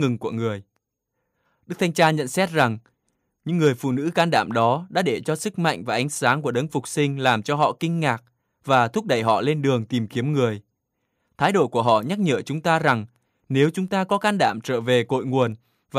ngừng của người. Đức Thanh Cha nhận xét rằng, những người phụ nữ can đảm đó đã để cho sức mạnh và ánh sáng của đấng phục sinh làm cho họ kinh ngạc và thúc đẩy họ lên đường tìm kiếm người. Thái độ của họ nhắc nhở chúng ta rằng, nếu chúng ta có can đảm trở về cội nguồn